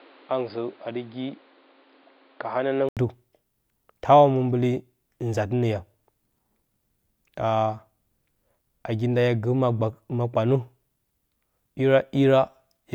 Hangen sə adɨ gi ka hananangtə tawa mwo mbale nzatɨnə yang a nagi nda hye gə ma gba ma-kpanə ira ira, hye